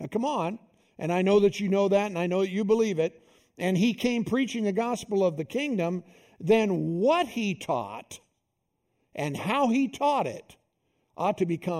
now come on, and I know that you know that and I know that you believe it, and he came preaching the gospel of the kingdom, then what he taught and how he taught it ought to become